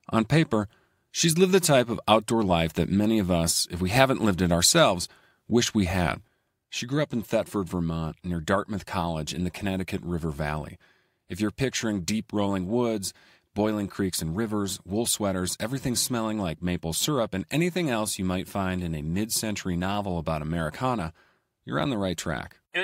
On paper, She's lived the type of outdoor life that many of us, if we haven't lived it ourselves, wish we had. She grew up in Thetford, Vermont, near Dartmouth College in the Connecticut River Valley. If you're picturing deep rolling woods, boiling creeks and rivers, wool sweaters, everything smelling like maple syrup, and anything else you might find in a mid century novel about Americana, you're on the right track. It